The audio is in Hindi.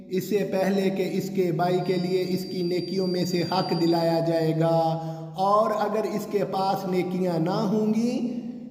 इससे पहले कि इसके भाई के लिए इसकी नेकियों में से हक दिलाया जाएगा और अगर इसके पास नेकियां ना होंगी